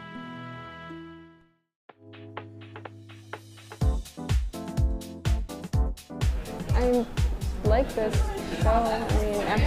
I like this show. I mean, after